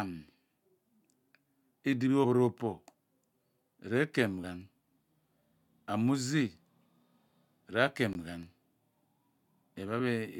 idipho ophoro po re/kem ghan amuzi ra/kem ghan iphen pho